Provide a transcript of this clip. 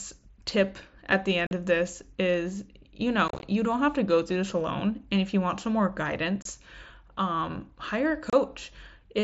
tip at the end of this is you know, you don't have to go through this alone. And if you want some more guidance, um, hire a coach.